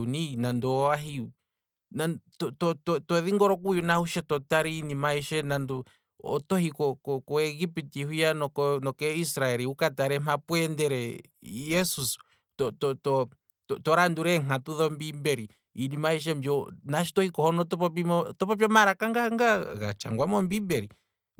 muuyuni, nande owahi todhingoloka uuyuni awushe to tala uuyuni awushe, iinima ayishe, nande otohi ko egpty hwiya noko israel hwiya uka tale mpa pweendele jesus, to- to- to landula eenkatu dho mbiimbeli, iinima ayishe mbyo, naashi to hiko hono oto popi omalaka ngaa nga gatshangwa mombiimbeli,